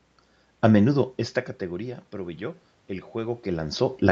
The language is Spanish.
A menudo esta categoría proveyó el juego que lanzó la